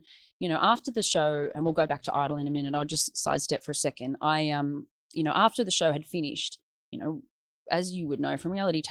you know, after the show, and we'll go back to Idol in a minute. I'll just sidestep for a second. I um, you know, after the show had finished, you know, as you would know from reality